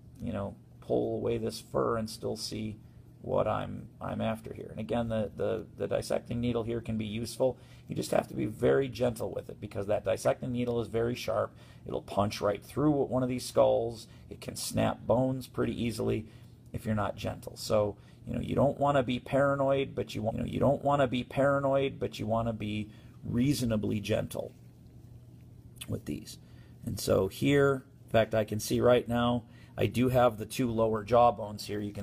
you know, pull away this fur and still see what I'm I'm after here. And again, the, the, the dissecting needle here can be useful. You just have to be very gentle with it because that dissecting needle is very sharp. It'll punch right through one of these skulls. It can snap bones pretty easily if you're not gentle. So, you know, you don't want to be paranoid, but you want to be reasonably gentle with these. And so here, in fact, I can see right now, I do have the two lower jaw bones here. You can